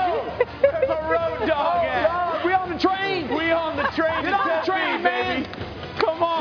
That's my road dog. Where oh, my road dog at? Oh, we on the train. We on the train. Get on the train, me, man. Baby. Come on